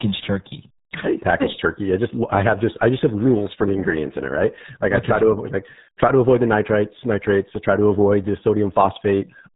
turkey? packaged turkey. I just I have just I just have rules for the ingredients in it, right? Like okay. I try to avoid like try to avoid the nitrites, nitrates. I try to avoid the sodium phosphate.